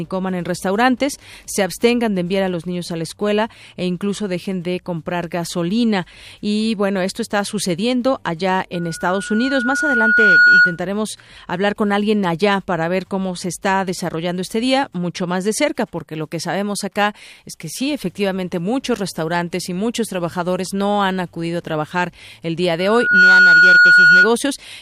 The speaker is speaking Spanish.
ni coman en restaurantes se abstengan de enviar a los niños a la escuela e incluso dejen de comprar gasolina. Y bueno, esto está sucediendo allá en Estados Unidos. Más adelante intentaremos hablar con alguien allá para ver cómo se está desarrollando este día mucho más de cerca, porque lo que sabemos acá es que sí, efectivamente, muchos restaurantes y muchos trabajadores no han acudido a trabajar el día de hoy, no han abierto sus negocios